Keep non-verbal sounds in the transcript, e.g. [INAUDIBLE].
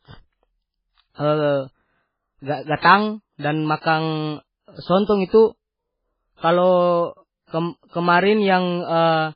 [NOISE] [HESITATION] ga- gatang dan makang sontong itu kalo kem- kemarin yang